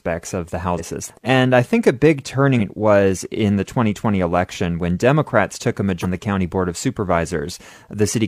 aspects of the housing crisis. And I think a big turning point was in the 2020 election when Democrats took a majority on the County Board of Supervisors. The city